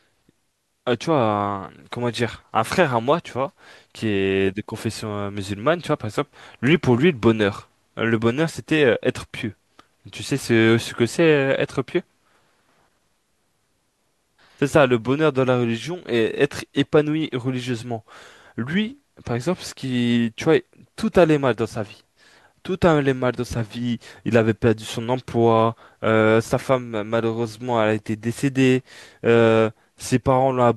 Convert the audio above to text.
euh, tu vois, un- comment dire, un frère à moi, tu vois, qui est de confession euh, musulmane, tu vois, par exemple, lui, pour lui, le bonheur, euh, le bonheur, c'était euh, être pieux. Tu sais ce, ce que c'est euh, être pieux? C'est ça, le bonheur dans la religion et être épanoui religieusement. Lui, par exemple, ce qui, tu vois, tout allait mal dans sa vie. Tout allait mal dans sa vie. Il avait perdu son emploi. euh, sa femme, malheureusement, elle a été décédée. euh, ses parents l'ont